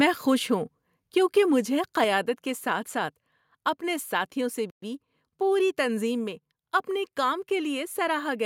میں خوش ہوں کیونکہ مجھے قیادت کے ساتھ ساتھ اپنے ساتھیوں سے بھی پوری تنظیم میں اپنے کام کے لیے سراہا